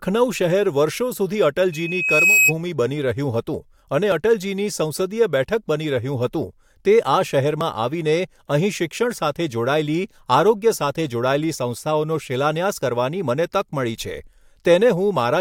લખનૌ શહેર વર્ષો સુધી અટલજીની કર્મભૂમિ બની રહ્યું હતું અને અટલજીની સંસદીય બેઠક બની રહ્યું હતું તે આ શહેરમાં આવીને અહીં શિક્ષણ સાથે જોડાયેલી, આરોગ્ય સાથે જોડાયેલી સંસ્થાઓનો શિલાન્યાસ કરવાની મને તક મળી છે, તેને હું મારા